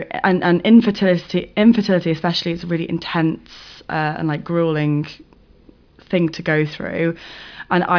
and, and infertility, infertility especially, is a really intense uh, and like grueling thing to go through, and